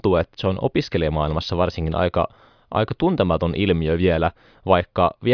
että se on opiskelijamaailmassa varsinkin aika, aika tuntematon ilmiö vielä, vaikka